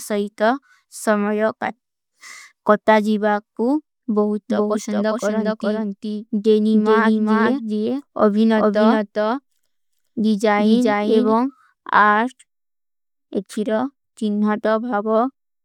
ସହିତ ସମଯ କତ୍ତା ଜୀଵାକ୍ପୂ ବହୁତ ପସଂଦ କରଂତୀ। ଦେନିମାର୍ଗ ଜୀଵାକ୍ପୂ ବହୁତ ପସଂଦ କତ୍ତା ଜୀଵାକ୍ପୂ ବହୁତ ପସଂଦ କରଂତୀ।